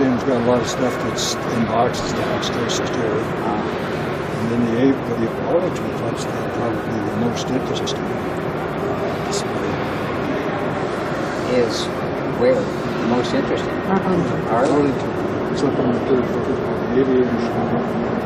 museum's got a lot of stuff that's in boxes downstairs stored. And then the, the oratory club's got probably the most interesting uh, display. Is where? The most interesting? Arlington. Arlington. It's up on the third floor. The aviators